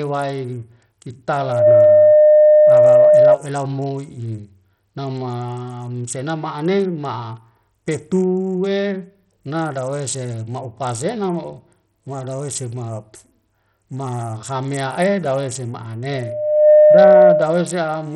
wail kitalana wawawa elau elau moi'i nau ma senam ma anema ma'a petuwe nadawese ma'upasena mo moa dawei sebi mohap ma hamea e dawei sebi ma'ane da da a'wesi'a